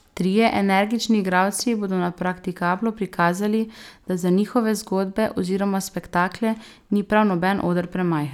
Trije energični igralci bodo na praktikablu prikazali, da za njihove zgodbe oziroma spektakle ni prav noben oder premajhen.